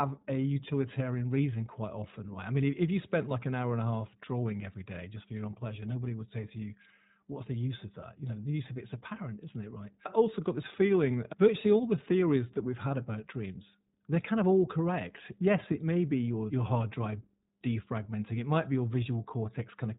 a utilitarian reason quite often right I mean if you spent like an hour and a half drawing every day just for your own pleasure nobody would say to you what's the use of that? You know, the use of it's apparent, isn't it? Right. I also got this feeling that virtually all the theories that we've had about dreams they're kind of all correct. Yes, it may be your, your hard drive defragmenting. It might be your visual cortex kind of